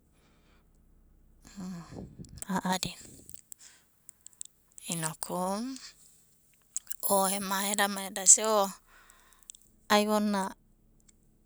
a'adina. Inoku o ema eda mai edasia ai ona